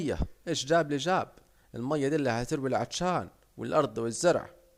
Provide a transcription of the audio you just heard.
المياه ايش جاب لجاب، المياه الي هتروي العطشان والارض والزرع